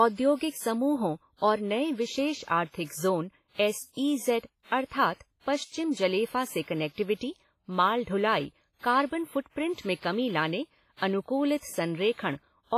औद्योगिक समूहों और नए विशेष आर्थिक ज़ोन, एस ई ज़ेड अर्थात् पश्चिम जलेफ़ा से कनेक्टिविटी, माल ढुलाई, कार्बन फ़ुटप्रिंट में कमी लाने, अनुकूलित संरेखण